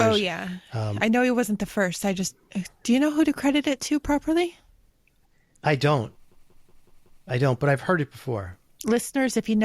Oh yeah. Um, I know he wasn't the first. I just uh, do you know who to credit it to properly? I don't. I don't, but I've heard it before. Listeners, if you